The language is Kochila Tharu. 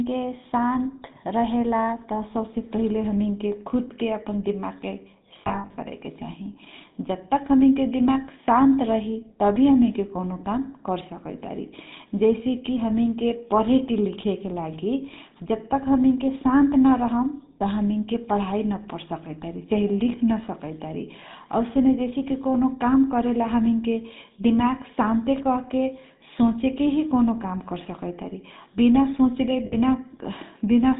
के शान्त रहेला पहिला हामी के खुद के दिमाग शान्त गरेके चाहिँ तब तक हमिन के दिमाग शान्त रही तबही कौनो काम कर सकैतारी जैसेकी हमिङके परेके लागि जब तक हामी के शान्त नरहम त ना लिग सकैतारी औसने जैसेकी कौनो काम करेला हामी के दिमाग शान्त गरेकेही बिना सोचले